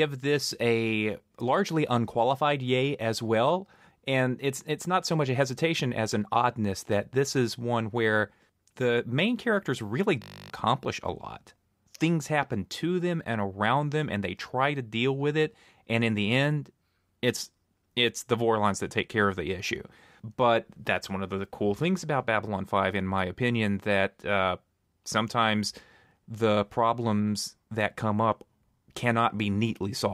give this a largely unqualified yay as well. And it's it's not so much a hesitation as an oddness that this is one where the main characters really don't accomplish a lot. Things happen to them and around them and they try to deal with it and in the end it's it's the Vorlons that take care of the issue. But that's one of the cool things about Babylon 5 in my opinion that uh, sometimes the problems that come up cannot be neatly